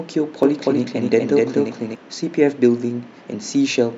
Kio Polyclinic and Dental Clinic C P F Building and Sea Shell